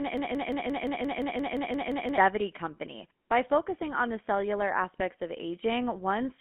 longevity company. By focusing on the cellular aspects of aging, OneSkin